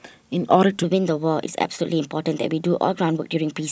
in order to win the war it's absolutely important that we do all the groundwork during